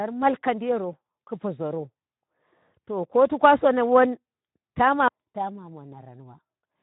malkhadi yoro, ƙu pu zoro to ko toka sona whon, tama tama monaranwa.